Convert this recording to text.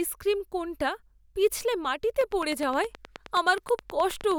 ice cream কোনটা পিছলে মাটিতে পড়ে যাওয়ায় আমার খুব কষ্ট